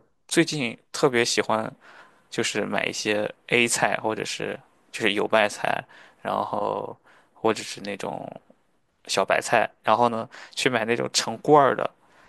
最近特别喜欢就是买一些 A 菜，或者是就是油麦菜，然后或者是那种小白菜，然后呢去买那种成罐儿的，